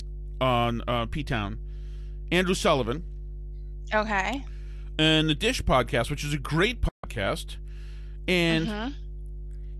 on uh, P Town, Andrew Sullivan. Okay. And the Dish podcast, which is a great podcast, and mm-hmm.